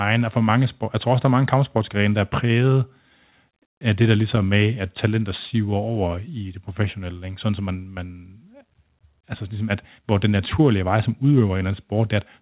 egen, og for mange jeg tror også, der er mange kampsportsgrene, der er præget er det der ligesom med, at talenter siver over i det professionelle, ikke? sådan som man, man altså ligesom at, hvor den naturlige vej som udøver en eller anden sport, det er, at